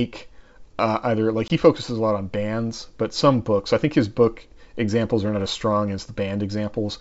make uh, either like he focuses a lot on bands but some books I think his book examples are not as strong as the band examples,